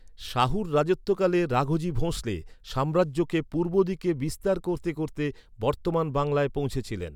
শাহুর রাজত্বকালে রাঘোজি ভোঁসলে সাম্রাজ্যকে পূর্ব দিকে বিস্তার করতে করতে বর্তমান বাংলায় পৌঁছেছিলেন।